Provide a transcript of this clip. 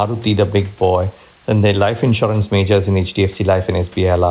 maruti the big boy then the life insurance majors in hdfc life and sbi